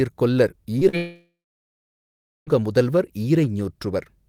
கொல்லர் ஈரைஞ் முதல்வர் ஈரைஞ் ஞூற்றுவர்